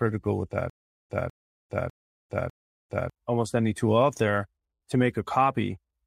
critical with that almost any tool out there to make a copy,